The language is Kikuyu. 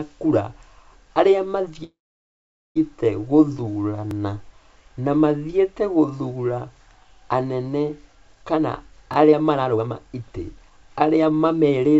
kura, arĩa mathiĩte gũthurana na mathiĩte gũthura anene kana arĩa mararũgama itĩ, arĩa mamerĩte